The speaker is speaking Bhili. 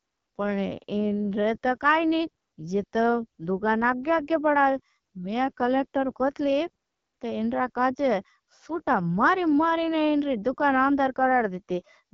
पण इनरे ता काईनी। जिता दुखान अग्गे अग्गे बड़ा में कोलेक्टर गोतली ते इनरा काजे सुधारी। मारी मारी ने इनरी दुखान आंधर करार देती